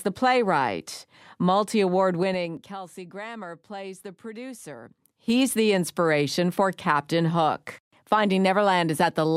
the playwright. Multi award winning Kelsey Grammer plays the producer. He's the inspiration for Captain Hook. Finding Neverland is at the